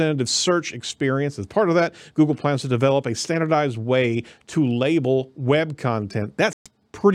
search experience. As part of that, Google plans to develop a standardized way to label web content. That's pretty